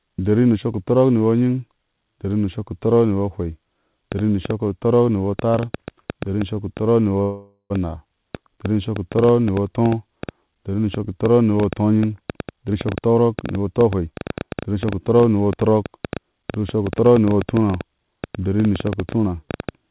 u dari ni shɔk shɔkiutɔrɔk ni yɔ anyiŋ. u dari ni shɔk shɔkiutɔrɔk ni yɔ ahwei, u dari ni shɔk shɔkiutɔrɔk ni yɔ atar, u dari ni shɔk shɔkiutɔrɔk ni yɔ anaa, u dari ni shɔk shɔkiutɔrɔk ni yɔ ató, u dari ni shɔk shɔkiutɔrɔk ni yɔ utooanyiŋ. u dari ni shɔk shɔkiutɔrɔk ni yɔ utɔɔahwei. u dari ni shɔk shɔkiutɔrɔk ni yɔ utɔrɔk, u dari ni shɔk shɔkiutɔrɔk ni yɔ utuuraa. u dari ni shɔk i utúúráá. u